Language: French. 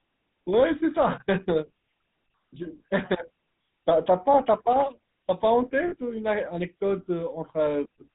Ouais, c'est ça. Je- T'as t'as pas, t'as pas, t'as pas en tête une a- anecdote euh, entre, euh,